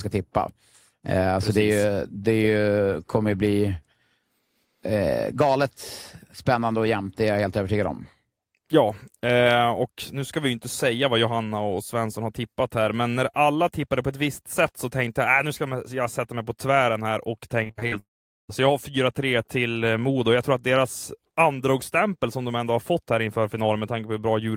ska tippa. Eh, alltså det, är ju, det är ju, kommer ju bli eh, galet spännande och jämnt, det är jag helt övertygad om. Ja, eh, och nu ska vi ju inte säga vad Johanna och Svensson har tippat här, men när alla tippade på ett visst sätt så tänkte jag äh, nu ska jag sätta mig på tvären här och tänka helt Så jag har 4-3 till eh, Modo. Jag tror att deras andragsstämpel som de ändå har fått här inför finalen med tanke på hur bra